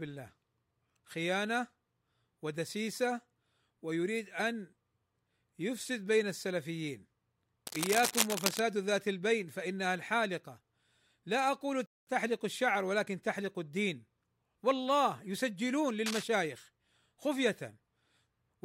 بالله خيانه ودسيسه ويريد ان يفسد بين السلفيين اياكم وفساد ذات البين فانها الحالقه لا اقول تحلق الشعر ولكن تحلق الدين والله يسجلون للمشايخ خفية